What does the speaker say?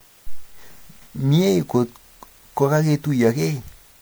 Mie kot kokakituiyogei